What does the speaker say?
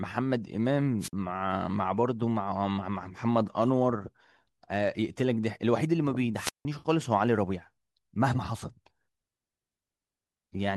محمد امام مع مع برضه مع مع مع محمد انور آه، يقتلك ده الوحيد اللي ما بيضحكنيش خالص هو علي ربيع مهما حصل يعني